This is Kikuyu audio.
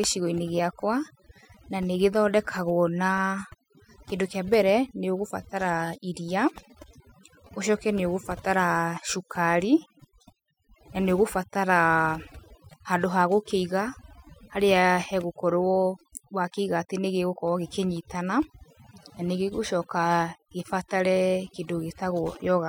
gĩcigo-inĩ gĩakwa, na nĩ gĩthondekagwo na, kĩndũ kĩa mbere nĩ ũgũbatara iria, ũcoke nĩ ũgũbatara cukari, na nĩ ũgũbatara handũ ha gũkĩiga, harĩa hegũkorwo wakĩiga atĩ nĩ gĩgũkorwo gĩkĩnyitana, na nĩ gĩgũcoka gĩbatare kĩndũ gĩtagwo yoghurt.